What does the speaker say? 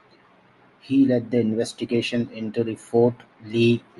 He led the investigation into the Fort Lee